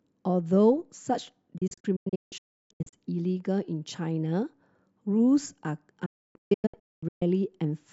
although such discrimination is illegal in China rules are unclear and rarely